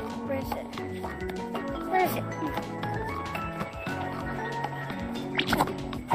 where is it where is it